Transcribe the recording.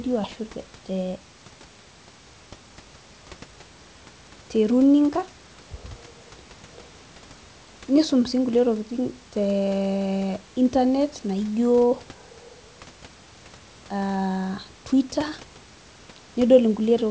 ashu te runinga nisum sii nkulie tokitin te inernet naijo twitter nidol nkulie